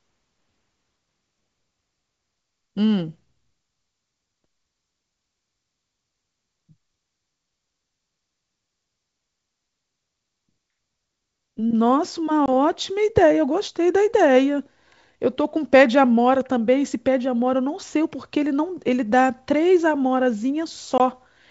Hum. Nossa, uma ótima ideia. Eu gostei da ideia. Eu tô com pé de amora também. Esse pé de amora, eu não sei o porquê ele não, ele dá três amorazinhas só.